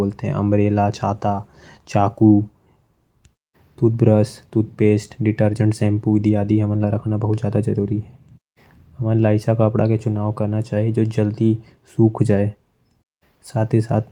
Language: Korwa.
चाकू और टॉर्च। हमन ला ऐसा कपड़ा के चुनाव करना चाही जो बहुत भरी न हो। और जल्दी सुख